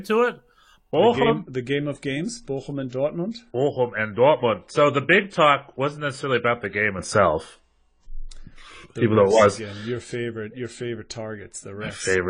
into it? Bochum. The game, the game of games, Bochum and Dortmund. Bochum and Dortmund. So the big talk wasn't necessarily about the game itself. The Even though it was again, your favorite, your favorite targets, the refs. My favorite